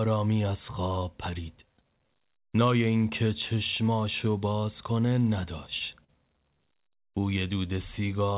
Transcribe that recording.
آرامی از خواب پرید. نای اینکه چشماشو باز کنه نداشت بوی دود سیگار